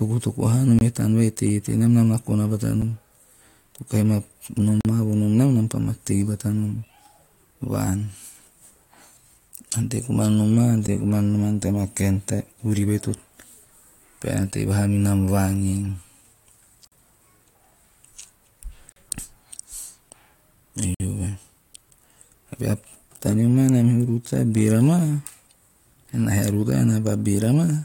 tokutoku haa nom e taan vai e tei e tenam, nam na kona bata nom, to kahi noma nom nam, nam pa ma tei bata nom vaan. Ante komana nomana tea maa kaen taem vuri vai to pa tei vahau nam vaan ei. taneo maa nam he o ruta menam beera maa- enaa he a ruta mena pa beera maa,